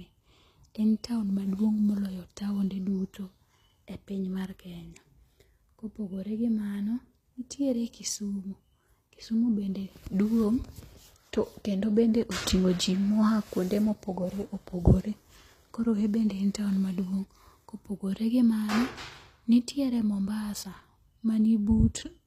En taon maduong' moloyo taonde duto e piny mar Kenya. Kopogore gi mano, nitiere Kisumu. Kisumu bende duong' kendo bende oting'o jo moa kwonde mopogore opogore. Koro en bende en taon maduong'. Kopogore gi mano, nitiere Mombasa mani but